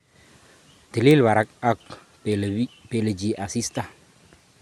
Tilil barak ako npele chii asista